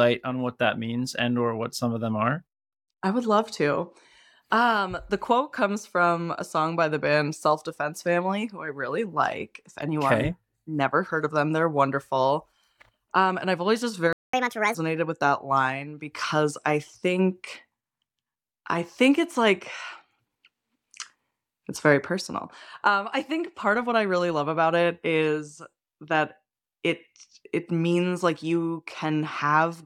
light on what that means and or what some of them are? I would love to. Um, the quote comes from a song by the band Self Defense Family, who I really like. If anyone okay. never heard of them, they're wonderful. Um, and I've always just very much resonated with that line because I think, I think it's like, it's very personal. Um, I think part of what I really love about it is that it it means like you can have